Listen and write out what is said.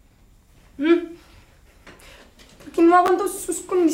¿Por ¿Mm? Porque no aguanto sus condiciones,